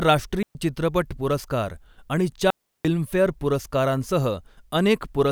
राष्ट्रीय चित्रपट पुरस्कार आणि चार फिल्मफेअर पुरस्कारांसह अनेक